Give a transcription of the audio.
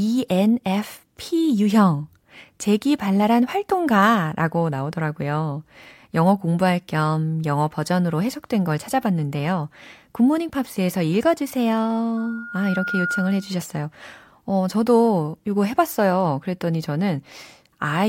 ENFP 유형 재기발랄한 활동가라고 나오더라고요. 영어 공부할 겸 영어 버전으로 해석된 걸 찾아봤는데요. 굿모닝 팝스에서 읽어주세요. 아, 이렇게 요청을 해주셨어요. 어, 저도 이거 해봤어요. 그랬더니 저는